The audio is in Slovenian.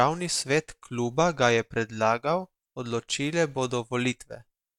Upravni svet kluba ga je predlagal, odločile bodo volitve.